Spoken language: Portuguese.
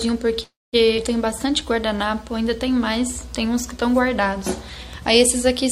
porque eu tenho bastante guardanapo, ainda tem mais, tem uns que estão guardados. Aí esses aqui